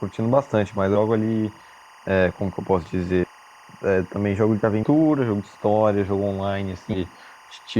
curtindo bastante, mas eu jogo ali, é, como que eu posso dizer? também jogo de aventura, jogo de história, jogo online, assim, de, de tiro,